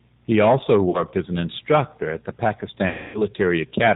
He also worked as an instructor at the Pakistan Military Academy